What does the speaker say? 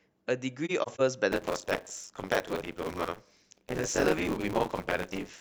a degree offers better prospects compared to a diploma and the salary will be more competitive